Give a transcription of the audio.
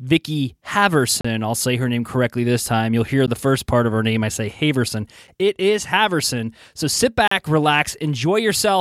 Vicki Haverson. I'll say her name correctly this time. You'll hear the first part of her name. I say Haverson. It is Haverson. So sit back, relax, enjoy yourself,